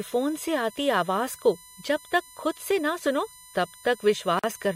headphone से आती आवाज़ को जब तक खुद से न सुनो तब तक विश्वास